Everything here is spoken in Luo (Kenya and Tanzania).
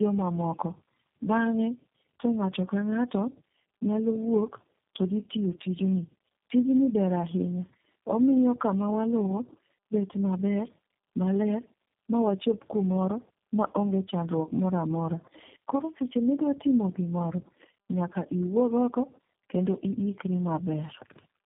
joma moko. Bang'e to ngáto ka ngáto nyalo wuok to dhi tiyo tijni. Tijni ber ahinya. Omiyo kama waluwo bet maber, maler, mawachop kumoro ma onge chandruok moro amora. Koro seche ma idwa timo gimoro, nyaka iwuog oko, kendo iikri maber.